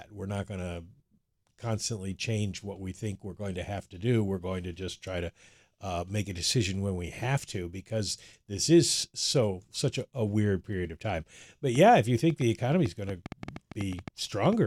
We're not going to constantly change what we think we're going to have to do. We're going to just try to uh, make a decision when we have to because this is so such a, a weird period of time. But yeah, if you think the economy is going to be stronger,